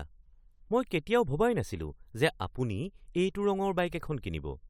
মই কেতিয়াও ভবাই নাছিলো যে আপুনি এইটো ৰঙৰ বাইক এখন কিনিব।